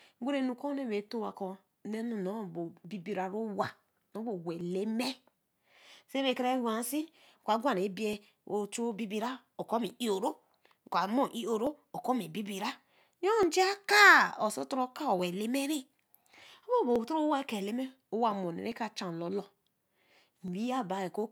nukuui-ɛh be towii ka na-ɛh nor be bibiri owa nor be owa ɛcwe si kere wah si ɛka gwe ɛbii we chu ɛbibira oka mi ɛ'roro oka mo ɛ-ororo oku ma bibira yo nji aka a ‘oi si tori aka owa ɛceme-ne sa be a ‘o bor tro a akaa owa elere tiwa mo onee reke ja lolo nwii ba oku